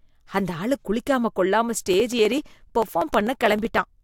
அந்த ஆளு குளிக்காம கொள்ளாம ஸ்டேஜ் ஏறி பெர்ஃபார்ம் பண்ண கிளம்பிட்டான்.